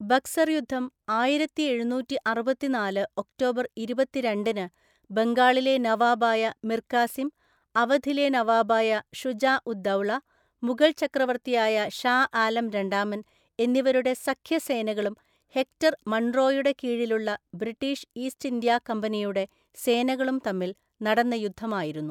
ബക്സർ യുദ്ധം ആയിരത്തിഎഴുനൂറ്റിഅറുപത്തിനാല് ഒക്ടോബർ ഇരുപത്തിരണ്ടിന് ബംഗാളിലെ നവാബായ മിർ കാസിം, അവധിലെ നവാബായ ഷുജാ ഉദ് ദൗള, മുഗൾ ചക്രവർത്തിയായ ഷാ ആലം രണ്ടാമൻ എന്നിവരുടെ സഖ്യസേനകളും ഹെക്ടർ മൺറോയുടെ കീഴിലുള്ള ബ്രിട്ടീഷ് ഈസ്റ്റ് ഇന്ത്യാ കമ്പനിയുടെ സേനകളും തമ്മിൽ നടന്ന യുദ്ധമായിരുന്നു